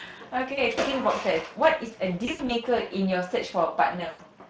okay picking about sex what is a dealmaker in your search for a partner